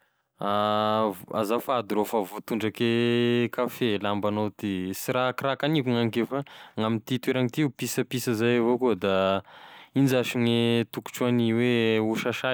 Azafady rô fa voatondrake kafe e lambagnao ty, sy raha ki- raha kagniko gn'anike fa gn'amty toeragny ty pisapisa zay avao koa, da ino zash gne tokotry ho ania? Hoe hosasa